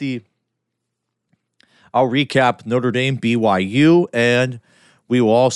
the. I'll recap Notre Dame BYU and we will also